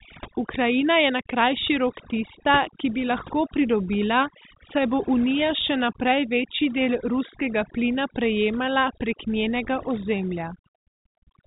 Ukrajina je na krajši rok tista, ki bi lahko pridobila, saj bo Unija še naprej večji del ruskega plina prejemala prek njenega ozemlja.